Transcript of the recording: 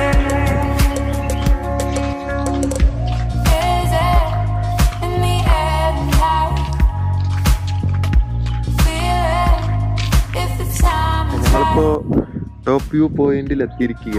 view പോയിന്റിൽ എത്തിയിരിക്കുകയാണ്